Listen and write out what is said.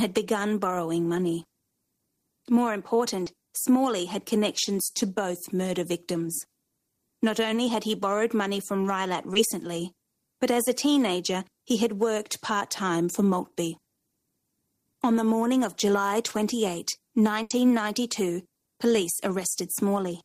had begun borrowing money. More important, Smalley had connections to both murder victims. Not only had he borrowed money from Rylatt recently, but as a teenager, he had worked part time for Maltby. On the morning of July 28, 1992, police arrested Smalley.